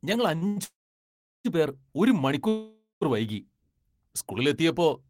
ഞങ്ങൾ അഞ്ച് പേർ ഒരു മണിക്കൂർ വൈകി സ്കൂളിൽ എത്തിയപ്പോ